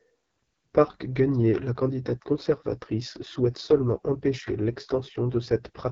Park Geun-hye, la candidate conservatrice, souhaite seulement empêcher l'extension de cette